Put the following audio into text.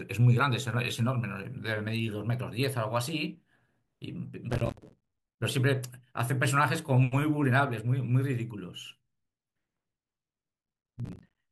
es muy grande, es, eno- es enorme, ¿no? debe medir dos metros diez, algo así, y- pero, pero siempre hace personajes como muy vulnerables, muy, muy ridículos.